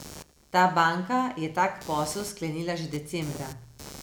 Ta banka je tak posel sklenila že decembra.